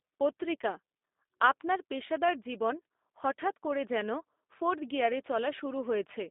পত্রিকা, আপনার, পেশাদার জীবন, হঠাত্ করে যেন ফোর্থ গিয়ারে চলা শুরু হয়েছে